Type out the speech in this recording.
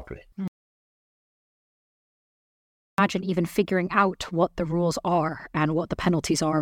properly. Mm. imagine even figuring out what the rules are and what the penalties are